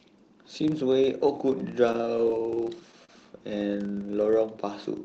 Sims Way Oakwood Grove and Lorong Pasu